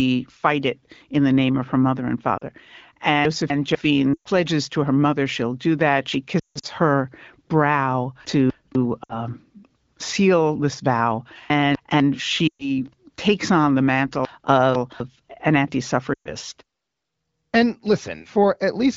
she fight it in the name of her mother and father? And Josephine pledges to her mother she'll do that. She kisses her brow to. Um, seal this vow, and she takes on the mantle of an anti suffragist. And listen, for at least